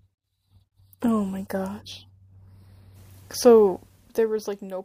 my gosh. So there was like no